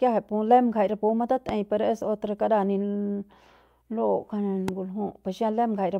kiajai pues lem jai rapu matat'ei per es otro karat ni la'u kanen ne ngujiu pue xem lem jai